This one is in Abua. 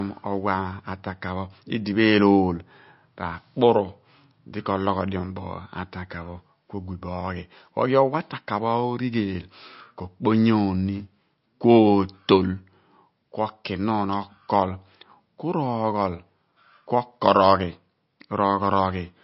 owa ataka pho idipho ehlool r'akpuru di kologhodiom bo ataka pho ku ogbi bo oghi ku oghi owa ataka pho origheel, ko kponyoon ni ku ootol ku oki nuun okol ku roghol ku okoroghi ku r'oghorughi